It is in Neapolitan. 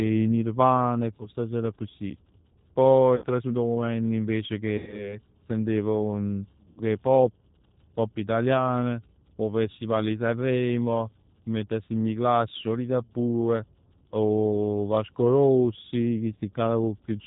'e Nirvana e stu genere accussì. Poj trasut 'o mument invece che sentev 'o 'e pop, pop italian, 'o festival 'e Sanremo. M' jett a sentì Ligabue o Vasco Rossi. Chisti'ccà nu poc chiù